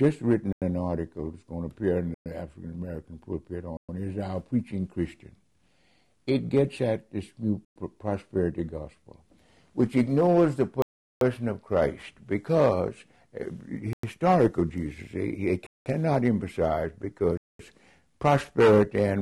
just written an article that's going to appear in the African American pulpit on Is Our Preaching Christian? It gets at this new prosperity gospel, which ignores the person of Christ because historical Jesus. He, he cannot emphasize because prosperity and